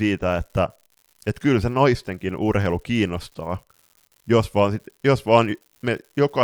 siitä, että et kyllä se naistenkin urheilu kiinnostaa, jos vaan, sit, jos vaan me jokainen